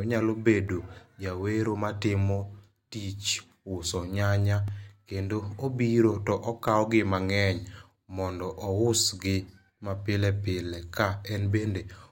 onyalo bedo jawero matimo tich uso nyanya kendo obiro to okawo gi mang'eny mondo ousgi mapile pile ka en bende